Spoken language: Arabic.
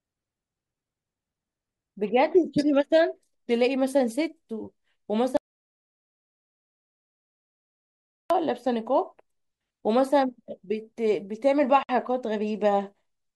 بجد تشوفي مثلا تلاقي مثلا ست و- ومثلا لابسه نقاب ومثلا بت... بتعمل بقى حركات غريبه